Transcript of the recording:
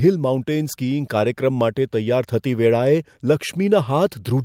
mountain skiing કાર્યક્રમ માટે તૈયાર થતી વેળાએ લક્ષ્મીના હાથ ધ્રુજી